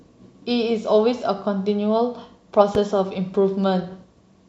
it is always a continual process of improvement